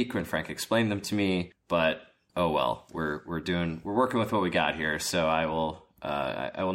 when Frank explained them to me. But oh well, we're we're doing we're working with what we got here. So I will uh, I will